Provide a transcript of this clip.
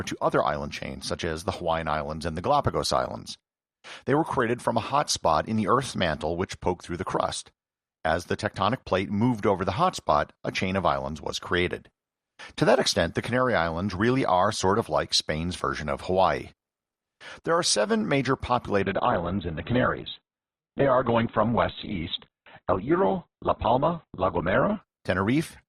to other island chains, such as the Hawaiian Islands and the Galapagos Islands. They were created from a hot spot in the Earth's mantle which poked through the crust. As the tectonic plate moved over the hot spot, a chain of islands was created. To that extent, the Canary Islands really are sort of like Spain's version of Hawaii. There are seven major populated islands in the Canaries. They are going from west to east El Hierro, La Palma, La Gomera, Tenerife,